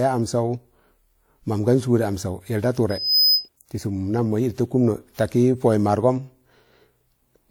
ẹ am saụ man gan sụụr am saụ yẹll da tụdẹ, tị sụm nam mọ yị yịl da kụmnọ takị pọo margọm